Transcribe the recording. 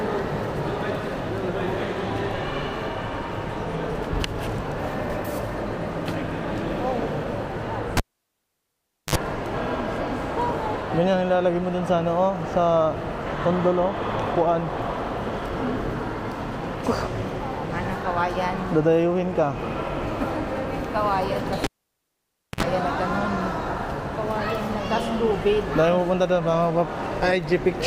yung nilalagay mo dun sa ano, oh, sa tondolo, kuan. Anong kawayan? Dadayuhin ka. kawayan, tapos kawayan na ganun. Kawayan na, tapos lubid. Dahil pupunta doon, mga IG picture.